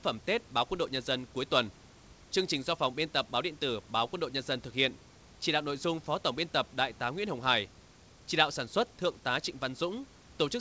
phẩm Tết báo Quân đội Nhân dân cuối tuần. Chương trình do phòng biên tập báo điện tử báo Quân đội Nhân dân thực hiện, chỉ đạo nội dung Phó tổng biên tập Đại tá Nguyễn Hồng Hải, chỉ đạo sản xuất Thượng tá Trịnh Văn Dũng, tổ chức